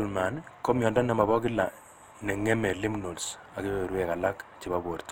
Castleman ko myondo nemobo kila neng'eme lymph nodes ak kebeberwek alak chebo borto